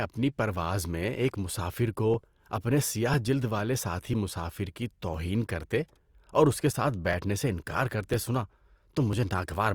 اپنی پرواز میں ایک مسافر کو اپنے سیاہ جلد والے ساتھی مسافر کی توہین کرتے اور اس کے ساتھ بیٹھنے سے انکار کرتے سنا تو مجھے ناگوار